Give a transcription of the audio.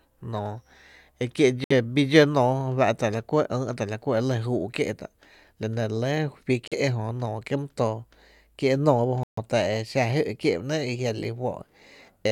nóoó, ekie’ bidxo nóoó jö e la ku e ïï’ tá’ e lɇ juu’ kié’ tá’, la nɇ re lɇ juí kié’ ejö nóoó kiee’ my too kié’ nóoó ba jö ta e xa jǿ’ kiee’ ba ‘nɇɇ’ e jia’ re lí fó’